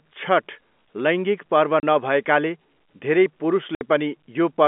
छठ लैङ्गिक पर्व नभएकाले धेरै पुरुषले पनि यो